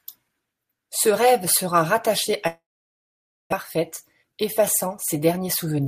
Ce rêve sera rattaché à parfaite, effaçant ses derniers souvenirs.